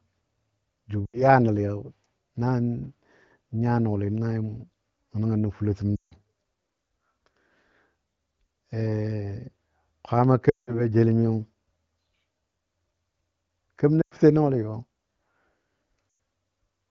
jʊ ya nəlliyo nan nya nɔɔli naai mʊ nəngənɔ fulotəm kwama jeləmiyo, kəməna fəto nɔɔligɔ,